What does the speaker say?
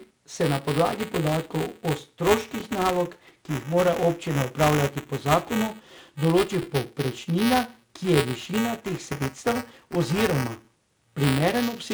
se na podlagi podatkov o stroških nalog, ki jih morajo občine opravljati po zakonu, določi povprečnina, ki je višina teh sredstev oziroma primeren obseg